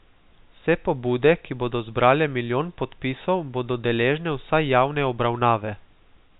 Vse pobude, ki bodo zbrale milijon podpisov, bodo deležne vsaj javne obravnave.